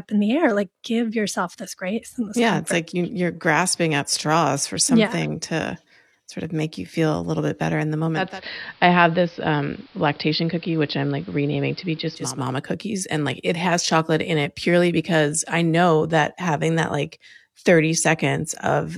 up in the air like give yourself this grace and this yeah comfort. it's like you, are grasping at straws for something yeah. to sort of make you feel a little bit better in the moment that's i have this um, lactation cookie which i'm like renaming to be just mama cookies and like it has chocolate in it purely because i know that having that like 30 seconds of